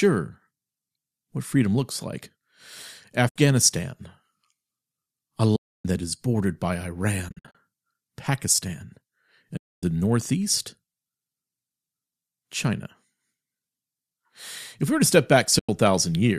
sure what freedom looks like. Afghanistan, a land that is bordered by Iran, Pakistan, and the northeast, China. If we were to step back several thousand